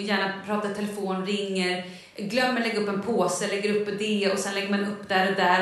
gärna pratar telefon, ringer, glömmer lägga upp en påse, lägger upp det och sen lägger man upp där och där